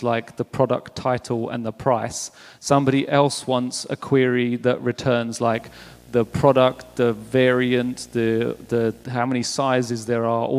like the product title and the price. Somebody else wants a query that returns like the product, the variant, the, the how many sizes there are, all